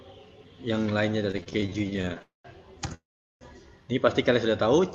yang lainnya dari kejunya. Ini pasti kalian sudah tahu